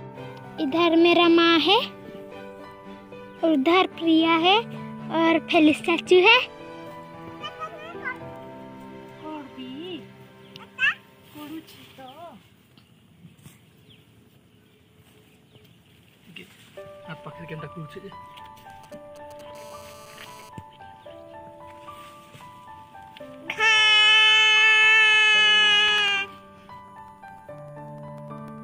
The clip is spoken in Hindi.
इधर मेरा माँ है उधर प्रिया है और फेलिस स्टैचू है तो। पकड़ के